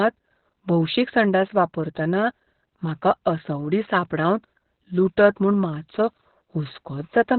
भौशीक संडास वापरतना म्हाका असवडीं सांपडावन लुटत म्हूण मातसो हुसकोच जाता